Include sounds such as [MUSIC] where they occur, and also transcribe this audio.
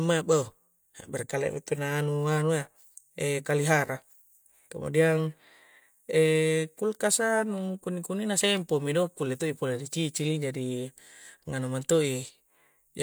mae' beh', bere' kalea' [UNINTELLIGIBLE] na nu' anu' ya e' kalihara', kemudian e' kulkasa nu' kunni-kunni' na sempo' mi do, kulle to'i pole dicicili, jadi nganu' mento'i,